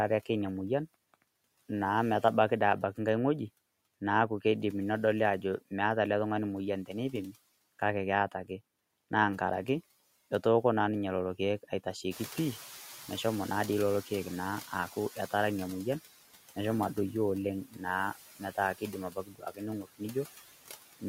ake ena moyian ometabaiki enkae wueji naji metaa ele tung'ani ena moyian tenipimi kake keeta ake naa nkaraki etoko Leo keek aitasheki pii mehomo lelo keek naa aku atar ena moyian mehomo adoyio oleng metaa kidim nijo